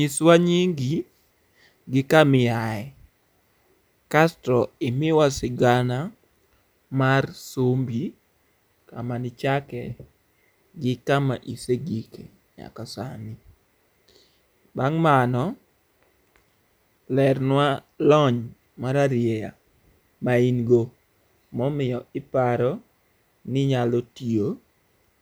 Nyiswa nyingi gi kamiae, kasto imiwa sigana mar sombi, kama nichake gi kama isegike nyaka sani. Bang' mano, lernwa lony mararieya ma in go momiyo iparo ninyalotiyo